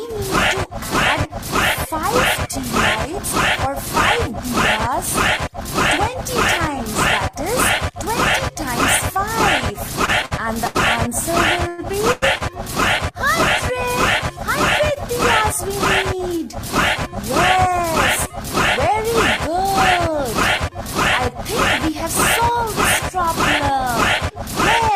answer will be 100! 100 diyas we need! Yes! Very good! I think we have solved this problem.